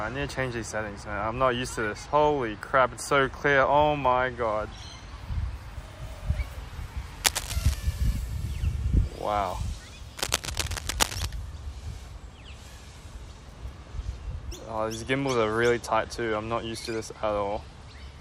I need to change these settings, man. I'm not used to this. Holy crap, it's so clear. Oh my god. Wow. Oh, these gimbals are really tight too. I'm not used to this at all.